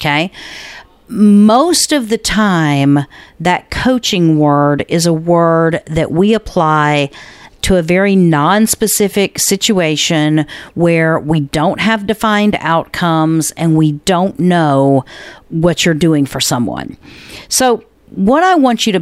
Okay most of the time, that coaching word is a word that we apply to a very non-specific situation where we don't have defined outcomes and we don't know what you're doing for someone. So, what I want you to